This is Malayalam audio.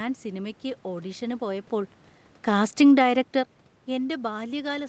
ഞാൻ സിനിമയ്ക്ക് ഓഡിഷന് പോയപ്പോൾ, കാസ്റ്റിംഗ് ഡയറക്ടർ എന്‍റെ ബാല്യകാല